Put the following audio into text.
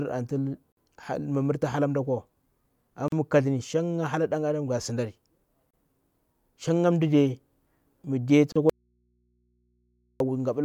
ti hankalam mda akwa wa, shanga hala dan adam gasidari, shanga mdaɗe mmide takwo wul